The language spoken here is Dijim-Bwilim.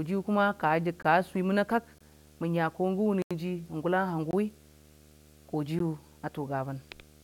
kojiyʊ ka siməna kak a ko gən mʊna ji gul a handʊwi kojiyʊ a wgabən